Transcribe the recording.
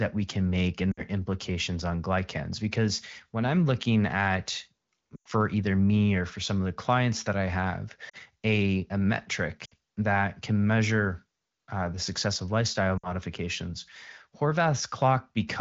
that we can make and implications on glycans. Because when I'm looking at, for either me or for some of the clients that I have, a, a metric that can measure uh, the success of lifestyle modifications, Horvath's clock